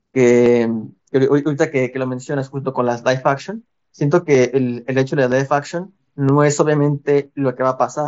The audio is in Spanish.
que, que ahor- ahorita que, que lo mencionas justo con las live action, siento que el, el hecho de la live action no es obviamente lo que va a pasar.